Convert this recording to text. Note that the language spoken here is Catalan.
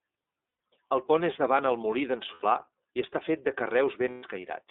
El pont és davant el Molí d'en Solà i està fet de carreus ben escairats.